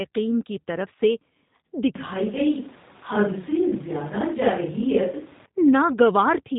شائقین کی طرف سے دکھائی گئی حد سے زیادہ جارحیت ناگوار تھی۔